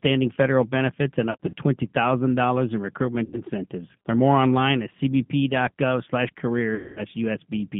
outstanding federal benefits and up to $20,000 in recruitment incentives. Learn more online at cbp.gov slash career slash USBP.